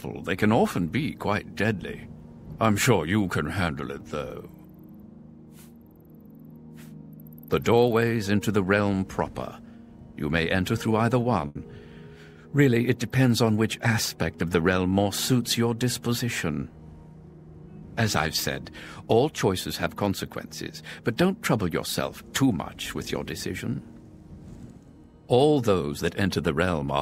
they can often be quite deadly. I'm sure you can handle it, though. The doorways into the realm proper. You may enter through either one. Really, it depends on which aspect of the realm more suits your disposition. As I've said, all choices have consequences, but don't trouble yourself too much with your decision. All those that enter the realm are